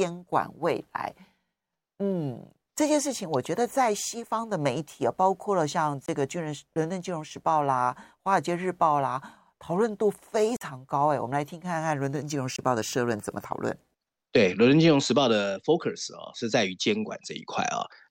监管未来。嗯，这件事情我觉得在西方的媒体啊，包括了像这个《巨人伦敦金融时报》啦，《华尔街日报》啦，讨论度非常高。哎，我们来听看看《伦敦金融时报》的社论怎么讨论。对《伦敦金融时报》的 focus 哦，是在于监管这一块啊。